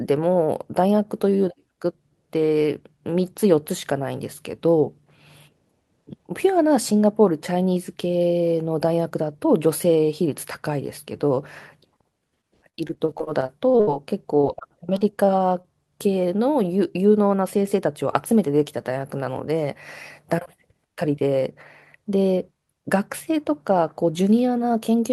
でも大学という大学って3つ4つしかないんですけど、ピュアなシンガポールチャイニーズ系の大学だと女性比率高いですけど、いるところだと結構アメリカ系の有、有能な先生たちを集めてできた大学なので男性ばっかりで、で学生とかこうジュニアな研究